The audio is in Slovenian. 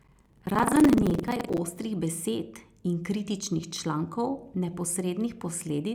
Razen nekaj ostrih besed in kritičnih člankov neposrednih posledic